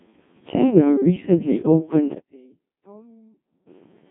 Tanner recently opened A Tom